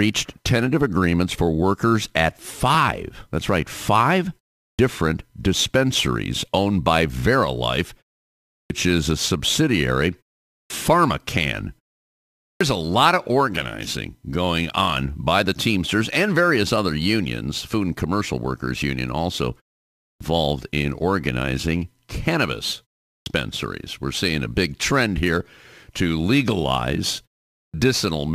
reached tentative agreements for workers at five, that's right, five different dispensaries owned by Verilife, which is a subsidiary PharmaCann. There's a lot of organizing going on by the Teamsters and various other unions, Food and Commercial Workers Union also involved in organizing cannabis dispensaries. We're seeing a big trend here to legalize medicinal